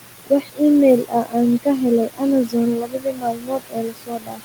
wax iimayl ah aan ka helay amazon labadii maalmood ee la soo dhaafay